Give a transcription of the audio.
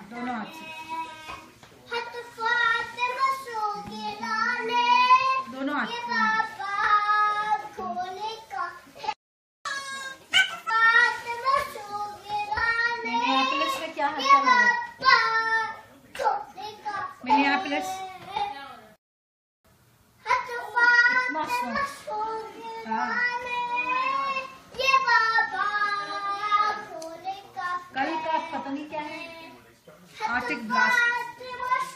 plus कल का पता नहीं क्या है आर्टिक ब्लास्ट